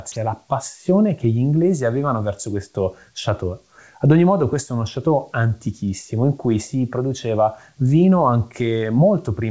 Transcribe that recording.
grazie alla passione che gli inglesi avevano verso questo chateau. Ad ogni modo questo è uno chateau antichissimo in cui si produceva vino anche molto prima